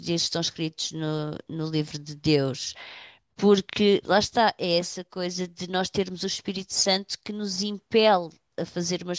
dias estão escritos no, no livro de Deus. Porque lá está, é essa coisa de nós termos o Espírito Santo que nos impele a fazer umas